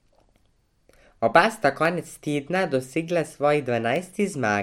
Oba sta konec tedna dosegla svoji dvanajsti zmagi